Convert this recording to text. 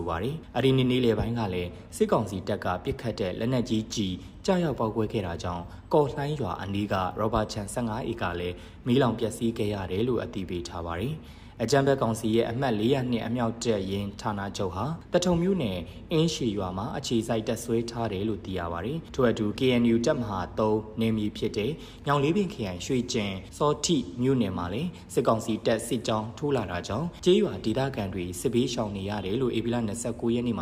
ုပါတယ်။အဲဒီနေ့နေ့လယ်ပိုင်းကလည်းစစ်ကောင်စီတပ်ကပစ်ခတ်တဲ့လက်နက်ကြီးကြီးကြာရောက်ပောက်ကွဲခဲ့တာကြောင့်ကော်လှိုင်းရွာအနီးကရောဘတ်ချန်15ဧကလည်းမီးလောင်ပျက်စီးခဲ့ရတယ်လို့အတည်ပြုထားပါတယ်။အကြံဘက်ကောင်စီရဲ့အမှတ်400နှစ်အမြောက်တက်ရင်ဌာနချုပ်ဟာတထုံမြို့နယ်အင်းရှီရွာမှာအခြေစိုက်တက်ဆွဲထားတယ်လို့သိရပါတယ်။ထို့အတူ KNU တပ်မဟာ3နေမီဖြစ်တဲ့ညောင်လေးပင်ခရိုင်ရွှေကျင်စောတိမြို့နယ်မှာလည်းစစ်ကောင်စီတပ်စစ်ကြောင်းထိုးလာတာကြောင့်ကျေးရွာဒေသခံတွေစစ်ဘေးရှောင်နေရတယ်လို့ဧပြီလ29ရက်နေ့မှ